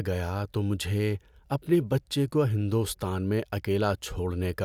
گیا تو مجھے اپنے بچے کو ہندوستان میں اکیلا چھوڑنے